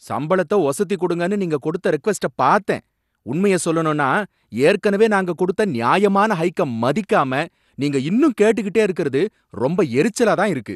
சம்பளத்தை ஒசத்தி குடுங்கன்னு நீங்க கொடுத்த ரெக்வெஸ்ட பார்த்தேன், உண்மைய சொல்லணும்னா ஏற்கனவே நாங்க கொடுத்த நியாயமான ஹைக்க மதிக்காம நீங்க இன்னும் கேட்டுக்கிட்டே இருக்கறது ரொம்ப எரிச்சலா தான் இருக்கு.